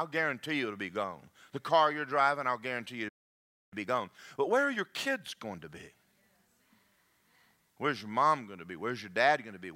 guarantee you it'll be gone. The car you're driving, I'll guarantee you it'll be gone. But where are your kids going to be? Where's your mom going to be? Where's your dad going to be?